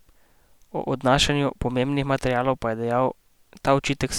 O odnašanju pomembnih materialov pa je dejal: "Ta očitek